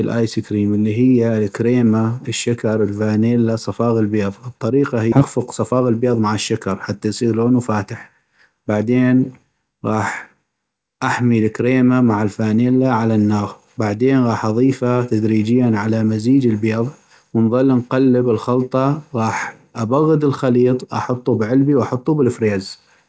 الايس كريم الي هي (الكريمة، الشكر ،الفانيليا، صفاغ البيض) الطريقة هي اخفق صفاغ البيض مع الشكر حتى يصيغ لونو فاتح ،بعدين غاح احمي الكريمة مع الفانيليا على الناغ، بعدين غاح اضيفه تدريجيا على مزيج البيض ونضل نقلب الخلطه، غاح ابغد الخليط احطو بعلبي واحطو بالفريز.